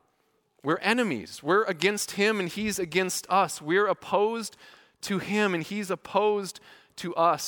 We're enemies. We're against him and he's against us. We're opposed to him and he's opposed to us.